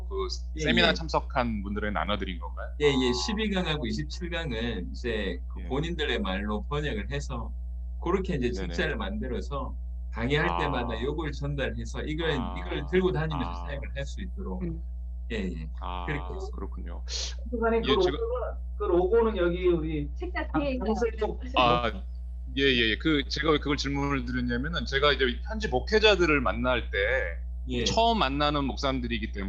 그 예, 세미나 예. 참석한 분들에 나눠드린 건가요? 예예 12강하고 27강을 이제 그 예. 본인들의 말로 번역을 해서 그렇게 이제 책자를 만들어서 강의할 아. 때마다 이걸 전달해서 이걸 아. 이걸 들고 다니면서 아. 사용을 할 수 있도록 음. 예, 예. 아, 그렇게 해서. 그렇군요. 중간에 그러니까 예, 그, 로고는, 그 로고는 여기 우리 책자 뒤에 있어요. 아, 아 예, 예, 예. 그 제가 그걸 질문을 드렸냐면은 제가 이제 현지 목회자들을 만날 때 예. 처음 만나는 목사님들이기 때문에